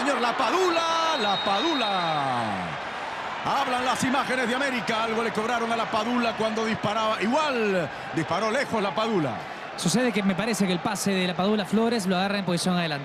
señor, la Padula, la Padula. Hablan las imágenes de América. Algo le cobraron a la Padula cuando disparaba. Igual disparó lejos la Padula. Sucede que me parece que el pase de la Padula Flores lo agarra en posición adelantada.